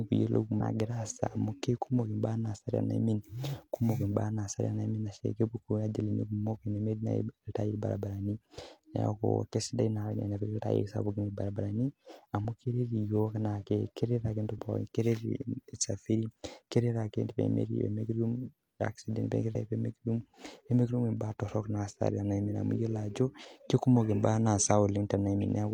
piyiolou nagira asaa amu kikumok mbaa nagira asaa tenaimin kepuko ajali kumok naaji tenemetii ilntai irbaribarani neeku kaisidai tenepiki ilntai irbaribarani amu keret iyiok pookin amu keret usafiri keret ake iyiok pee mikitum accident keret iyiok pee mikitum mbaa torok naasi tenaimin amu iyiolo kikumok mbaa naasa oleng tenaimin neeku